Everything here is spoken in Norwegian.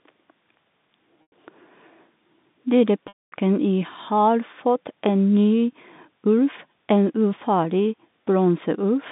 Dyreparken i har fått en ny ulv - en ufarlig bronseulv.